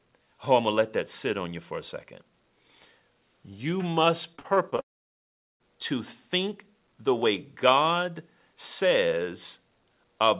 Oh, I'm going to let that sit on you for a second. You must purpose to think the way God says